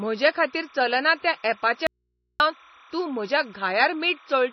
म्हजेखातीर चलना त्या ऍपाचे गावन तूं म्हज्या घायार मीठ चोळटा.